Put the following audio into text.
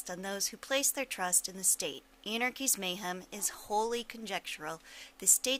on those who place their trust in the state. Anarchy's mayhem is wholly conjectural. The state's